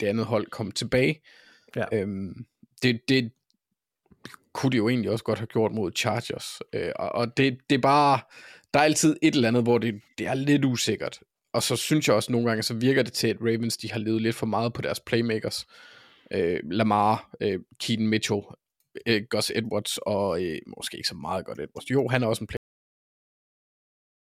det andet hold komme tilbage. Ja. Øhm, det, det kunne de jo egentlig også godt have gjort mod Chargers. Øh, og og det, det er bare, der er altid et eller andet, hvor det, det er lidt usikkert. Og så synes jeg også nogle gange, så virker det til, at Ravens de har levet lidt for meget på deres playmakers. Øh, Lamar, øh, Keaton Mitchell, øh, Gus Edwards, og øh, måske ikke så meget godt Edwards. Jo, han er også en playmaker.